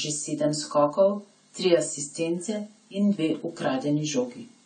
še sedem skokov, tri asistence in dve ukradeni žogi.